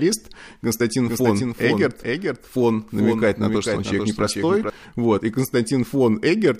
Константин фон Эгерт, Фон намекает на то, что он человек непростой, вот, и Константин Фон Эггерт